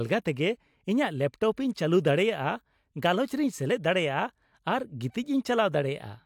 ᱟᱞᱜᱟ ᱛᱮᱜᱮ ᱤᱧᱟᱜ ᱞᱮᱯᱴᱚᱯᱤᱧ ᱪᱟᱹᱞᱩ ᱫᱟᱲᱮᱭᱟᱜᱼᱟ, ᱜᱟᱞᱚᱪ ᱨᱮᱧ ᱥᱮᱞᱮᱫ ᱫᱟᱲᱮᱭᱟᱜᱼᱟ ᱟᱨ ᱜᱤᱛᱤᱡᱤᱧ ᱪᱟᱞᱟᱣ ᱫᱟᱲᱮᱭᱟᱜᱼᱟ ᱾